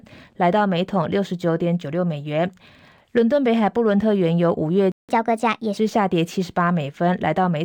来到每桶六十九点九六美元。伦敦北海布伦特原油五月交割价也是下跌七十八美分，来到每